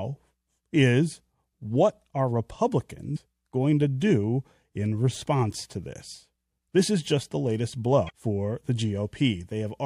is what are Republicans going to do in response to this? This is just the latest blow for the GOP. They have